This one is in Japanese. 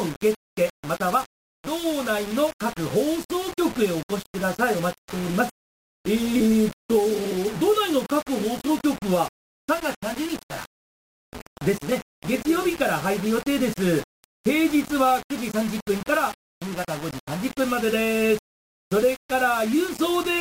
受付、または、道内の各放送局へお越しください。お待ちしております。えー、っと、道内の各放送局は3月30日からですね。月曜日から配布予定です。平日は9時30分から夕方5時30分までです。それから、郵送